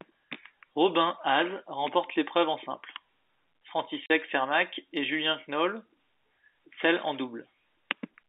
Robin Haase remporte l'épreuve en simple, František Čermák et Julian Knowle celle en double.